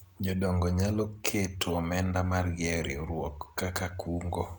jodongo nyalo keto omenda margi e riwruok kaka kungo